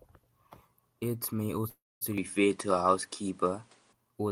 It may also refer to a housekeeper, or